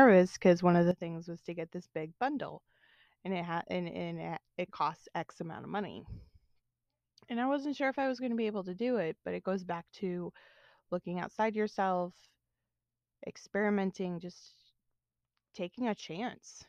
nervous because one of the things was to get this big bundle and it had and, and it costs x amount of money. And I wasn't sure if I was going to be able to do it, but it goes back to looking outside yourself, experimenting, just taking a chance.